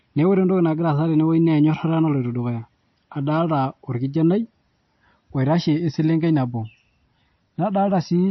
,naa ore entoki nagira aasa teneweji naa enyorata naloito dukuya. Adolita olkijanai oitashe oselenkei nabo. Nadolita sii